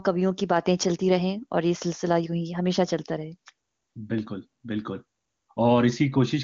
कवियों की बातें चलती रहें और ये सिलसिला यूं ही हमेशा चलता रहे बिल्कुल बिल्कुल और इसी कोशिश